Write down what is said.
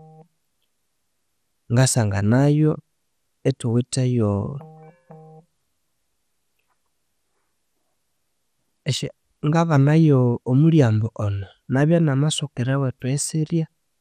ngasanganayo yithuwitheyo esya ngabanayo omulyambu ono ngabya namasokera ewethu eyisirya